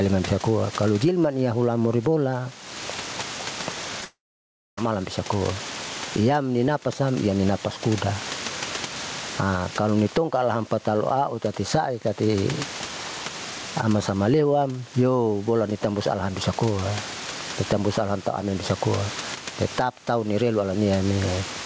saleman bisakoa loijilman iahamori bola ausialamalan bisakoa siam inapasam inapas kuda kalonitongkaa oatalu autati saae tati amausameleuam bola itambus alahan bisakoa itambus alahan amoibisakoa tetap taunirelu alaniam mee.